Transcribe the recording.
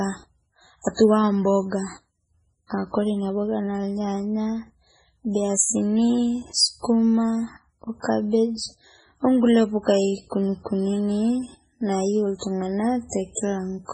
atua mboga aa kore enia mboga naa lnyanya, mbiasin , sukuma okabeej onkulee mbukai kunikuni naiyeu ltung'ana te kila